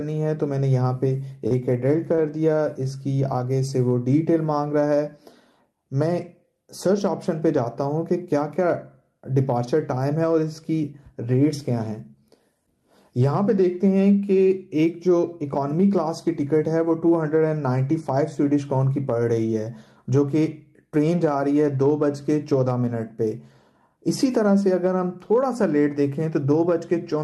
करनी है तो मैंने यहाँ पे एक एडल्ट कर दिया इसकी आगे से वो डिटेल मांग रहा है मैं सर्च ऑप्शन पे जाता हूँ कि क्या क्या डिपार्चर टाइम है और इसकी रेट्स क्या हैं यहाँ पे देखते हैं कि एक जो इकोनॉमी क्लास की टिकट है वो 295 स्वीडिश कॉन की पड़ रही है जो कि ट्रेन जा रही है दो बज के चौदह मिनट पे इसी तरह से अगर हम थोड़ा सा लेट देखें तो दो बज के